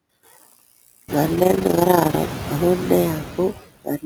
Ngalek "negararan"ago "neya" ko ngalekab